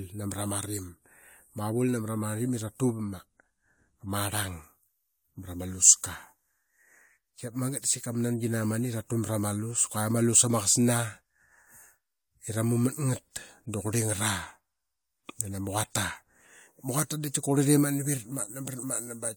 namarama arim. Avul namarama rim ira tuvama arlang marama aluska ip magat de seka ma nangina manu eratu maramalus. Kua yamas lus ama qasna era mamut ngat da qurlingara nana ma quata. Ma quata de tika qurlira imanap i ratmatna ba ratmatna